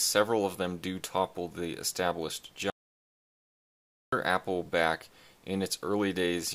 several of them do topple the established giants. Apple back in its early days,